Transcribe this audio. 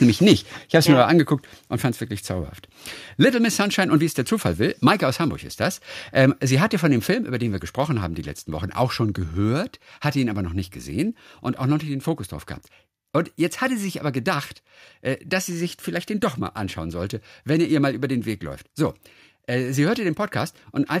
nämlich nicht. Ich habe es ja. mir angeguckt und fand es wirklich zauberhaft. Little Miss Sunshine und wie es der Zufall will. Maike aus Hamburg ist das. Ähm, sie hatte von dem Film, über den wir gesprochen haben die letzten Wochen, auch schon gehört, hatte ihn aber noch nicht gesehen und auch noch nicht den Fokus drauf gehabt. Und jetzt hatte sie sich aber gedacht, äh, dass sie sich vielleicht den doch mal anschauen sollte, wenn er ihr mal über den Weg läuft. So, äh, sie hörte den Podcast und als